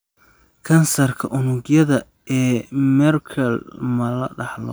Kansarka unugyada ee Merkel ma la dhaxlo?